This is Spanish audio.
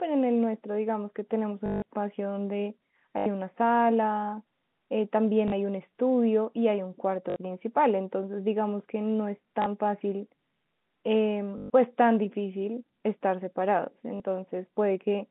pero en el nuestro, digamos que tenemos espacio donde hay una sala, eh, también hay un estudio y hay un cuarto principal. Entonces, digamos que no es tan fácil em, pues tan difícil estar separados. Entonces puede que,